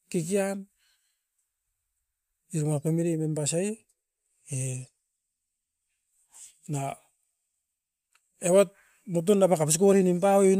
kekian ironga femiri membas ai, e na evat butun naua kaposi kauori nimpaui